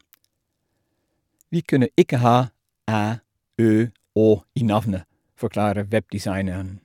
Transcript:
- Vi kunne ikke ha æ, ø, å i navnet, forklarer webdesigneren.